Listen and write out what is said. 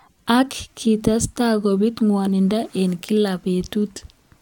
Ak kietestai kobit ngwnindo eng kila betut.